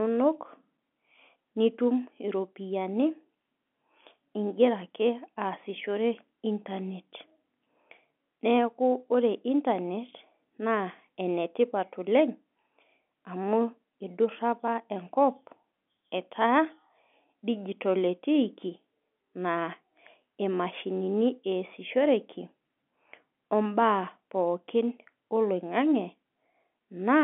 inonok nitum iropiyani ibgira aasishore internet idura aoa enkop etaa digital etiiki nataa imashinini easishoreki ombaa poki oloingangi na